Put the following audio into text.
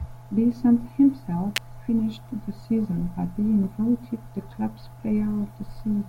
Beasant himself finished the season by being voted the club's Player of the Season.